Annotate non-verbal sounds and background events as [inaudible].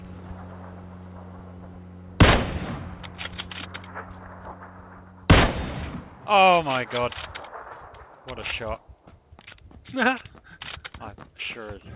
Oh my god. What a shot. [laughs] I sure as